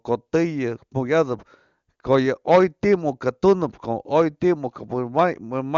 ko'o tëy jukyatëp ko'o yë oy ti'i mukë tunëp, ko'o oy ti mukë wi'in